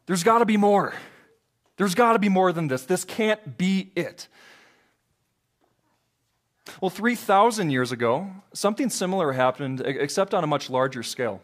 there's got to be more. There's got to be more than this. This can't be it. Well, 3,000 years ago, something similar happened, except on a much larger scale.